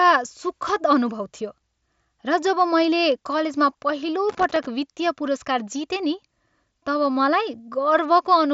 सुखद अनुभव थियो र जब मैले कलेजमा पहिलोपटक वित्तीय पुरस्कार जितेँ नि तब मलाई गर्वको